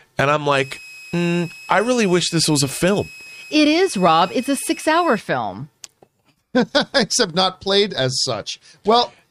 And I'm like, mm, I really wish this was a film. It is, Rob. It's a six hour film. Except not played as such. Well,